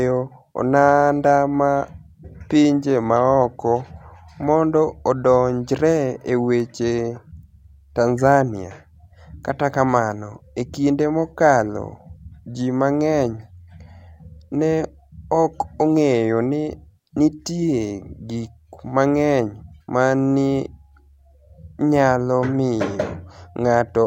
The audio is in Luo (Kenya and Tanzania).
oganida ma pinije maoko monido odonijre e weche Tanizaniia Kata kamano, e kinide mokalo, ji manig'eniy ni e ok onig'eyo nii ni e niitie gik manig'eniy ma ni e niyalo miyo nig'ato